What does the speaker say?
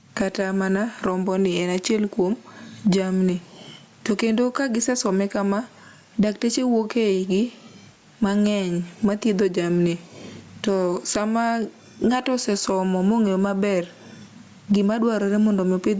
kata mana romboni en achiel kuom jamni, to kendo ka gisesome kama dakteche wuok e igi mang'eny mathiedho jamni to sama ng'ato osesomo mong'eyo maber gimadwarore mondo mi opidh